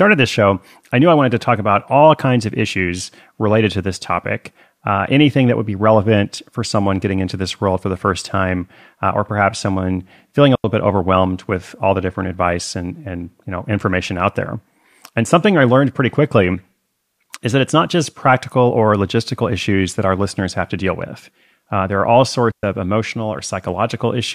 started this show, I knew I wanted to talk about all kinds of issues related to this topic uh, anything that would be relevant for someone getting into this world for the first time, uh, or perhaps someone feeling a little bit overwhelmed with all the different advice and and you know information out there. And something I learned pretty quickly is that it's not just practical or logistical issues that our listeners have to deal with. Uh, there are all sorts of emotional or psychological